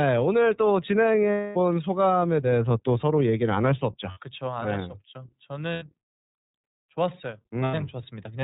네, 오늘 또 진행해 본 소감에 대해서 또 서로 얘기를 안 할 수 없죠. 그렇죠, 안 할수 네. 없죠. 저는 좋았어요. 마냥 음. 좋았습니다.